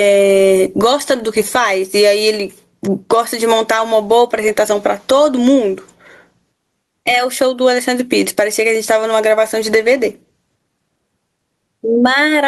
é, gosta do que faz? E aí ele gosta de montar uma boa apresentação pra todo mundo? É o show do Alexandre Pires. Parecia que a gente estava numa gravação de DVD.